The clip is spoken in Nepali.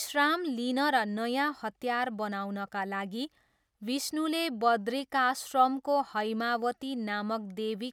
विश्राम लिन र नयाँ हतियार बनाउनका लागि, विष्णुले बद्रिकाश्रमको हैमावती नामक देवीका